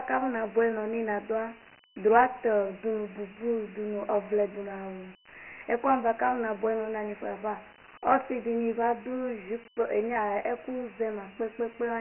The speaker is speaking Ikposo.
kafana bʋɛnɔ ninadʋa drʋat dʋnʋ bʋbʋ dʋnʋ ɔvlɛ dʋnʋ awʋ ɛkʋwanɩ kafɔ nabʋɛ nɔ lafa ɔsidini badʋ ɣup enyua ɛkʋzɛ ma kpɛkpɛ